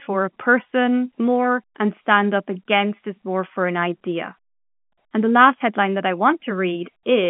for a person more, and stand up against is more for an idea. And the last headline that I want to read